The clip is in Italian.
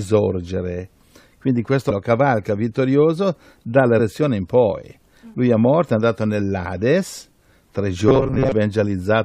risorgere. Quindi questo cavalca vittorioso dalla resurrezione in poi. Lui è morto, è andato nell'Ades, tre giorni, ha evangelizzato